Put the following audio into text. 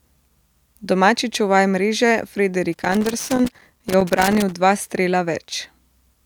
Domači čuvaj mreže Frederik Andersen je ubranil dva strela več.